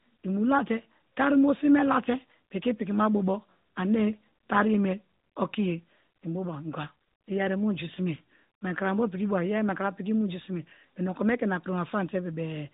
i mu la te tarimu sin me la te piki pikima bo bo ane daroye me okiye, inboha ingwa i yeri munju sime, mai kramabo piki bo ba, iyeri mai kramabo piki munju sime i okome ke ina kroma famate bebe-e